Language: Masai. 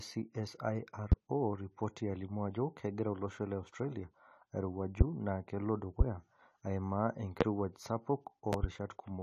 CSIRO ripoti alimu ajo kegira olosho le Australia airowuaju naa kelo dukuya aimaa enkirowuaj sapuk orishat kumok